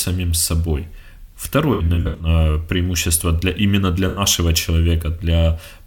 самим собой. Второе, наверное, преимущество для, именно для нашего человека, для